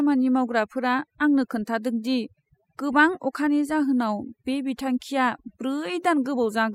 खामानि मावग्राफोरा आंनो खोन्थादों दि, गोबां अखानि जाहोनाव बे बिथांखिया ब्रै दान गोबाव जागोन।